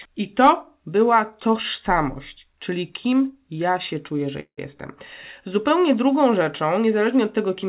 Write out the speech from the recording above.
I to była tożsamość, czyli kim ja się czuję, że jestem. Zupełnie drugą rzeczą, niezależnie od tego, kim